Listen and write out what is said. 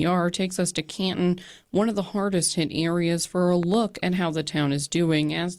BPR takes us to Canton, one of the hardest hit areas, for a look at how the town is doing as